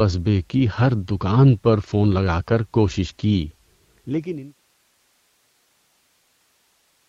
قصبے کی ہر دکان پر فون لگا کر کوشش کی، لیکن ان کے پاس ڈش واشر فروخت کے لیے